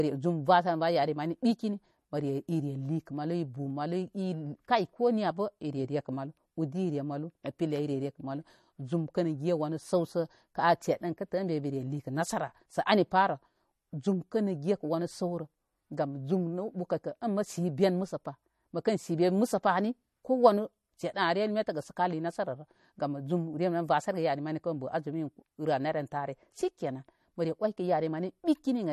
məre zum vasən van yari mani ɓikini məre ire likə malo ibu malu ii kay koniya bə i re rekə malu, udi ire malu nə pila ire rekə malu zum kən ge wanə səw sə ka shedən kə tə ən be be re likə nasara sə am parə zum kən ge kə wanu səwrə gam zum nə ur kaykə ən mə si ben məsəpa məkən si ben məsəpa ni ko wanu shedan are metəgərə sə ka li nasara rə garu zum rem ren vasəgə ya rin mani məkən bə azumi rə anare nare dən tare shikenan məre oykə yari mani ɓikini ən